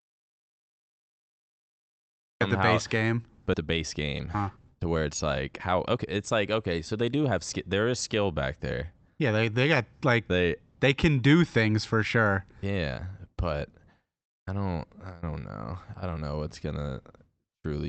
somehow, you have the base game. But the base game. Huh to where it's like how okay it's like okay so they do have skill there is skill back there yeah they they got like they they can do things for sure yeah but i don't i don't know i don't know what's gonna truly